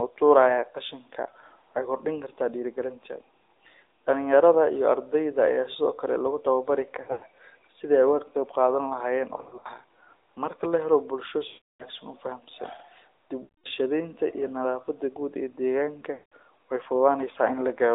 uturayan qashinka mxay kordini karta dirigalinta, dalinyarada iyo ardeyda aya sidiokale logutawabari karaa sii ay oga qebqadhani lahayen olalaha marka lahelo, bulsho wanagsan ufahamsan dib uwarshadeynta iyo nadafada guud ee deganka way fududaneysa ini lagaro.